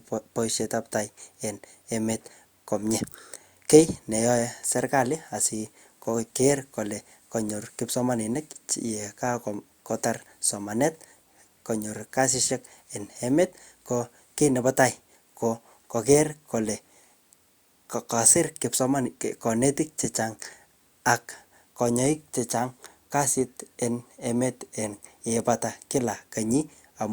bandaptai en emet komie, kiit neyoe serkali ko koker kole kanyor kipsomaninik chekatar somanet konyor kasisiek en emet ko kiit nebo tai ko koker kole kasir kanetik chechang' ak kanyoik chechang' yeibata kenyit